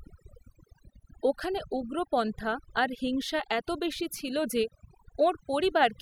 ওখানে উগ্রপন্থা আর হিংসা এত বেশি ছিল যে ওঁর পরিবারকে